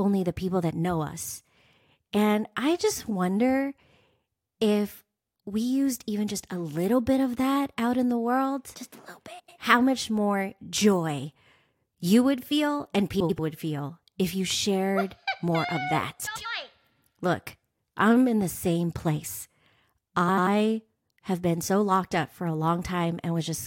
only the people that know us. And I just wonder if we used even just a little bit of that out in the world, just a little bit, how much more joy you would feel and people would feel if you shared more of that. Joy. Look, I'm in the same place. I have been so locked up for a long time and was just